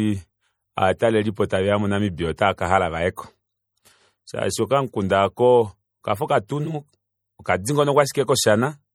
ovatalelipo taveya mo namibia otava kahala vayeko shaashi okamukunda aako okafa okatunu okadingonokwa ashike koshana